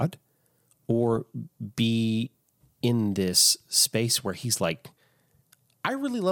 or be in this space where he's like I really love